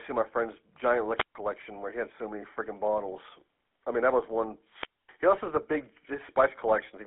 see my friend's giant liquor collection where he had so many freaking bottles. I mean that was one. He also has the big his spice collection's